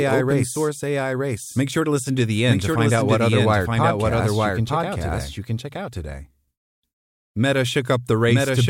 open source AI race. Make sure to listen to the end to find out what other Wired podcasts you can check out today. Meta shook